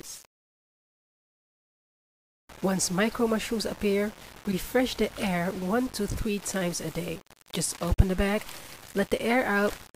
Once micro mushrooms appear, refresh the air one to three times a day. Just open the bag, let the air out,